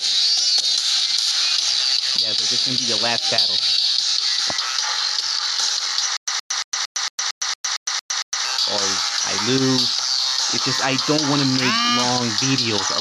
Yeah, so this is gonna be the last battle. or I lose. It's just I don't want to make long videos